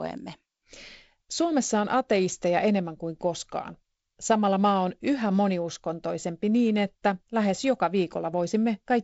koemme. Suomessa on ateisteja enemmän kuin koskaan. Samalla maa on yhä moniuskontoisempi niin, että lähes joka viikolla voisimme kaikki